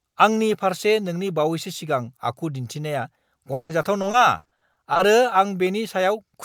आंनि फारसे नोंनि बावैसोनि सिगां आखु दिन्थिनाया गनायजाथाव नङा आरो आं बेनि सायाव